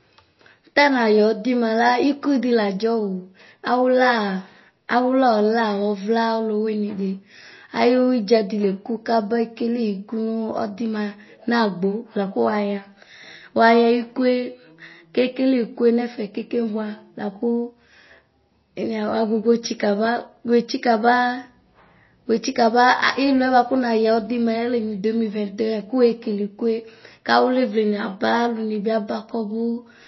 Tanayɔdima la ikudiladʒɔwu. Aulaa – awulaɔla ɔvla ɔluwinidi ayuwidʒɔ dileku kabekeliku nu ɔdima nagbk laku wuaya. Wayikue kekelikue nɛfɛ kekebua laku ɛnia wuagbugbɔ tsikabaa, wuetsikaba, wuetsikabaa ailuɛ buaku nayɔdimɛ lenyi demilvɛteɛ kuwekelikue kawulevle niapaa aluni bapa kɔbu.